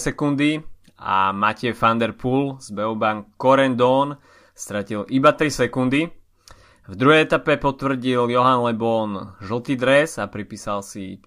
sekundy a Matej van der Poel z Beobank Corendon stratil iba 3 sekundy. V druhej etape potvrdil Johan Lebon žltý dres a pripísal si